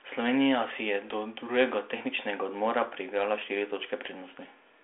Slovenija si je do drugega tehničnega odmora priigrala štiri točke prednosti.